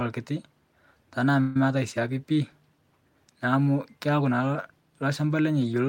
kiti taana meatae siake pii naa amu keaku naa loshamba lenye